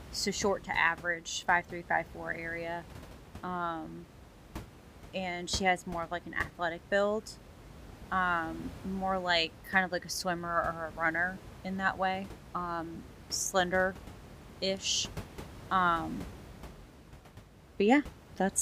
so short to average, five three, five four area. Um, and she has more of like an athletic build um, more like kind of like a swimmer or a runner in that way, um, slender ish. Um, but yeah, that's